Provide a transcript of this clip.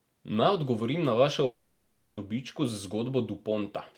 Naj odgovorim na vaše dobičku z zgodbo Duponta.